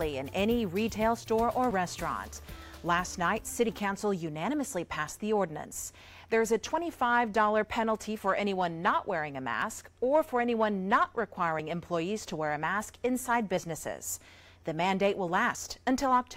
in any retail store or restaurant. Last night, City Council unanimously passed the ordinance. There's a $25 penalty for anyone not wearing a mask or for anyone not requiring employees to wear a mask inside businesses. The mandate will last until October